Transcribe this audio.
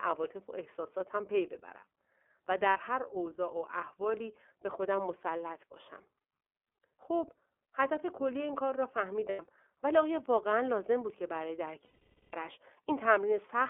عواطف و احساساتم پی ببرم و در هر اوضاع و احوالی به خودم مسلط باشم. خب، هدف کلی این کار را فهمیدم ولی آیا واقعا لازم بود که برای درک بهترش این تمرین سخت